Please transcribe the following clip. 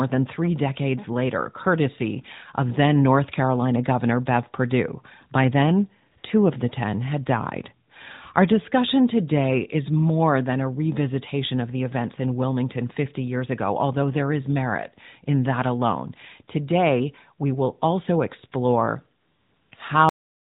than three decades later, courtesy of then North Carolina Governor Bev Perdue. By then, two of the ten had died. Our discussion today is more than a revisitation of the events in Wilmington 50 years ago, although there is merit in that alone. Today, we will also explore how these